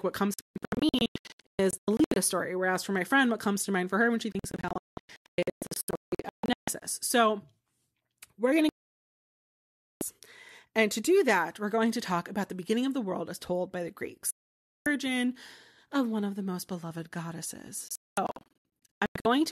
what comes to mind for me is the Leda story. Whereas for my friend, what comes to mind for her when she thinks of Helen is the story of Nemesis. So we're going to this. And to do that, we're going to talk about the beginning of the world as told by the Greeks origin of one of the most beloved goddesses. So I'm going to